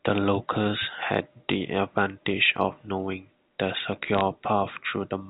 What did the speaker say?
The locals had the advantage of knowing the secure path through the